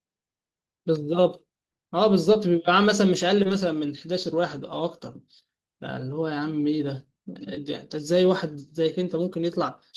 بالظبط اه بالظبط بيبقى معاه مثلا مش اقل مثلا من 11 واحد او اكتر بقى اللي هو يا عم ايه ده ده- انت ازاي واحد زيك انت ممكن يطلع